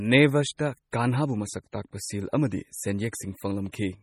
ꯅꯦꯚꯁꯗ ꯀꯟꯍꯕꯨ ꯃꯁꯛ ꯇꯥꯛꯄ ꯁꯤꯜ ꯑꯃꯗꯤ ꯁꯦꯟꯌꯦꯛꯁꯤꯡ ꯐꯪꯂꯝꯈꯤ꯫